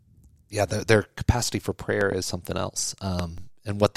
yeah, their, their, capacity for prayer is something else, um, and what they